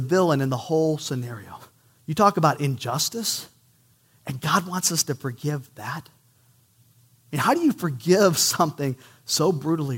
villain in the whole scenario. You talk about injustice, and God wants us to forgive that. And how do you forgive something so brutally